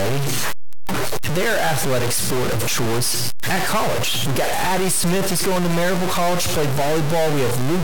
play their athletic sport of choice at college. We got Addie Smith is going to Maryville College to play volleyball. We have Lucas